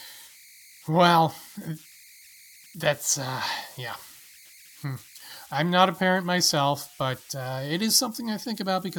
well, that's, uh, yeah. Hmm. I'm not a parent myself, but uh, it is something I think about because